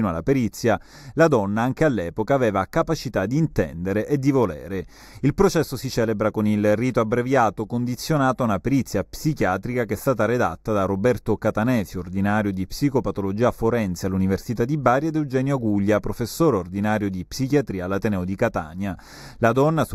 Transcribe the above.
la perizia, la donna anche all'epoca aveva capacità di intendere e di volere. Il processo si celebra con il rito abbreviato condizionato a una perizia psichiatrica che è stata redatta da Roberto Catanesi, ordinario di psicopatologia forense all'Università di Bari, ed Eugenio Aguglia, professore ordinario di psichiatria all'Ateneo di Catania. La donna, su